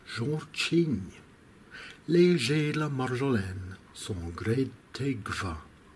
les léger la marjolaine, son grès